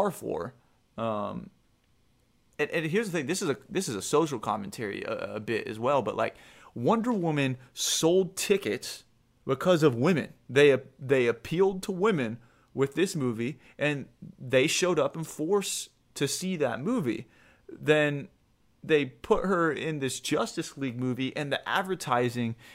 for. Um, and, and here's the thing: this is a this is a social commentary a, a bit as well, but like Wonder Woman sold tickets because of women. They they appealed to women with this movie, and they showed up in force to see that movie. Then they put her in this Justice League movie, and the advertising